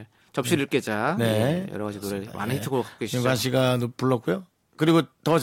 접시를 네. 깨자. 네. 네. 여러 가지 노래 많은 네. 히트곡 갖고 계시죠. 김국환 씨가 불렀고요. 그리고 더